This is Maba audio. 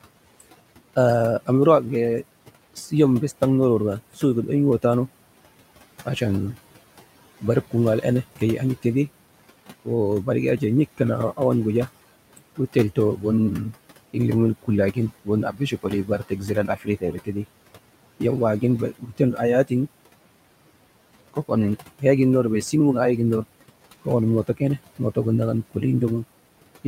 «hesitation» am irik wak bee yom bes wurŋan taŋ ner ner suugin ayŋootaanu, achan barik kuŋaal ene keyi an̰ tindi, woo barik yak jaa niyek kan naa oŋon̰gu jaa, utel too gun hillek menik kullaagin, gun abeche kolii barik tek tek zilal afiriikiya irik tindi, yaw waagin bee utel nun ayaatiŋ, kokon ayagin ner bee siŋ nun ayagin ner awol mootok ene, mootogu naŋan kolii ndogun